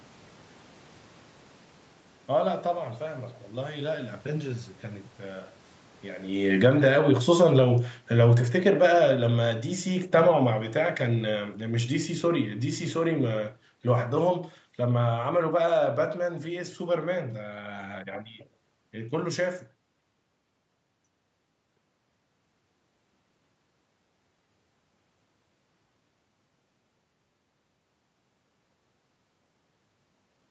اه لا طبعا فاهمك والله لا الافنجرز كانت آه، يعني جامدة قوي خصوصا لو لو تفتكر بقى لما دي سي اجتمعوا مع بتاع كان آه، مش دي سي سوري دي سي سوري ما- لوحدهم لما عملوا بقى باتمان في اس سوبرمان ده يعني كله شاف